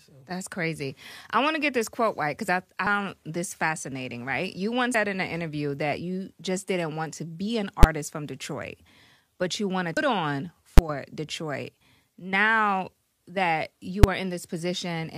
so. That's crazy. I want to get this quote right because I, I found this fascinating, right? You once said in an interview that you just didn't want to be an artist from Detroit, but you wanted on for Detroit. Now that you are in this position